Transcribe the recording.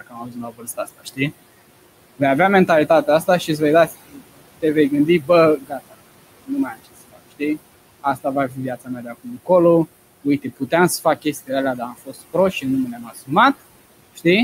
dacă am ajuns la vârsta asta, știi? Vei avea mentalitatea asta și îți vei da, te vei gândi, bă, gata, nu mai am ce să fac, știi? Asta va fi viața mea de acum încolo, uite, puteam să fac chestiile alea, dar am fost pro și nu mi le-am asumat, știi?